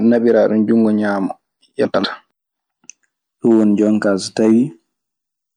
naɓiraa ɗum junngo ñaamo yaltan. Ɗun woni jon kaa so tawii